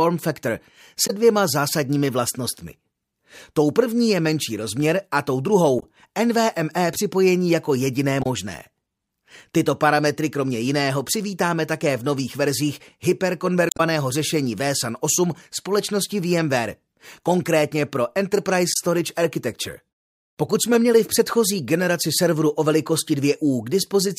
Form Factor se dvěma zásadními vlastnostmi. Tou první je menší rozměr a tou druhou NVMe připojení jako jediné možné. Tyto parametry kromě jiného přivítáme také v nových verzích hyperkonvergovaného řešení VSAN 8 společnosti VMware, konkrétně pro Enterprise Storage Architecture. Pokud jsme měli v předchozí generaci serveru o velikosti 2U k dispozici